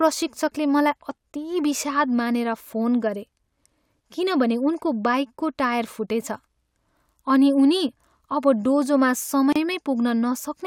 प्रशिक्षकले मलाई अति विषाद् मानेर फोन गरे किनभने उनको बाइकको टायर फुटेछ अनि उनी अब डोजोमा समयमै पुग्न नसक्ने